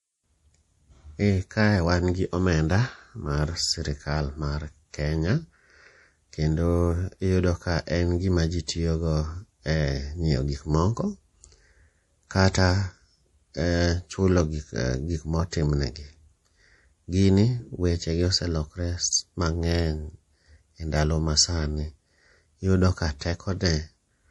Eh ka wan gi omenda mar sir kal mar Kenya, kendo iyudo ka en gima ji tiyogo e nyiewo gik moko kata chulo gik ma otim negi. Gini wechegi oselokre mang'eny endalo masani. Iyudo ka tekone